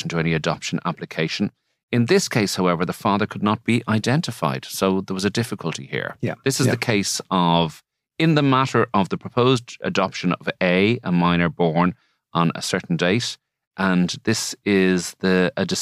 to any adoption application. In this case, however, the father could not be identified. So there was a difficulty here. Yeah. This is yeah. the case of in the matter of the proposed adoption of A, a minor born on a certain date. And this is the a